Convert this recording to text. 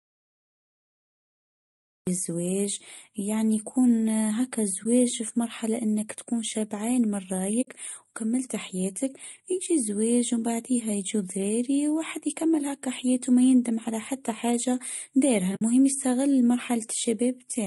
الزواج يعني يكون هكا الزواج في مرحله إنك تكون شبعان من رايج وكملت حياتك يجي الزواج وبعديها يجي زيري واحد يكمل هكا حياته ما يندم علي حتي حاجه دارها المهم أستغل مرحه الشباب